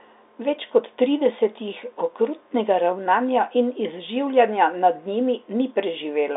Več kot trideset jih okrutnega ravnanja in izživljanja nad njimi, ni preživelo.